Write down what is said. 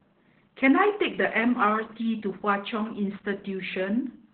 can I take the M R T to Hwa Chong Institution